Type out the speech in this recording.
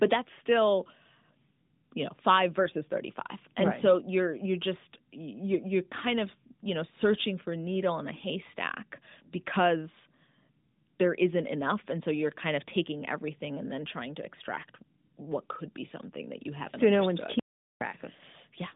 but that's still you know, 5 versus 35. And right. so you're you're just you're, you're kind of, you know, searching for a needle in a haystack because there isn't enough and so you're kind of taking everything and then trying to extract what could be something that you haven't. So no one's keeping track of yeah,